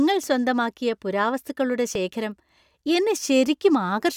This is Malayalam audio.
നിങ്ങൾ സ്വന്തമാക്കിയ പുരാവസ്തുക്കളുടെ ശേഖരം എന്നെ ശരിക്കും ആകർഷിച്ചു.